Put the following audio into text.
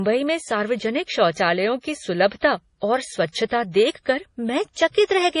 मुंबई में सार्वजनिक शौचालयों की सुलभता और स्वच्छता देख कर मैं चकित रह